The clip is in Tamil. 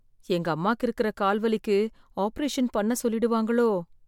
எங்க அம்மாக்கு இருக்குற கால் வலிக்கு ஆப்ரேஷன் பண்ண சொல்லிடுவாங்களோ